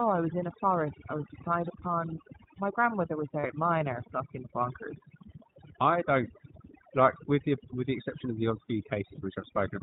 oh, I was in a forest, I was beside a pond, my grandmother was there. Mine are fucking bonkers. I don't like with the with the exception of the odd few cases which I've spoken